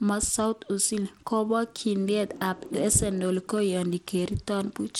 Masut Ozil:kobokyidet ab Arsenal koyoni kerirtoen buch